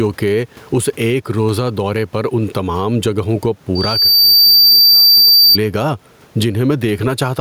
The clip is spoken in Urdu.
کے اس ایک روزہ دورے پر ان تمام جگہوں کو پورا کرنے کے لیے کافی وقت ملے گا جنہیں میں دیکھنا چاہتا